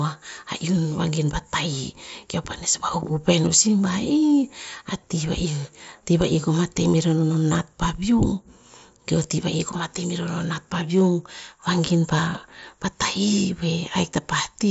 o a- ah iun vangin pa tahi. Keo pa nes va'up upeh no sih ba, ii ati va'i, ti va'i koma temeron o nat pa viung? A ti va'i koma temeron o nat pa viung, vangin pa- pa tahi veh, ahik ta pah ti